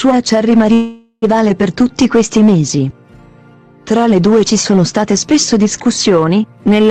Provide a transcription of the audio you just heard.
sua acerrima rivale per tutti questi mesi. Tra le due ci sono state spesso discussioni, nella